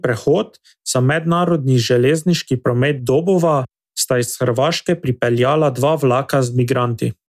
prehod za mednarodni železniški promet Dobova sta iz Hrvaške pripeljala dva vlaka z migranti.